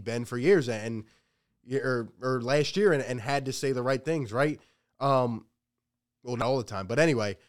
Ben for years and or er, or er, last year and, and had to say the right things, right? Um, well, not all the time, but anyway,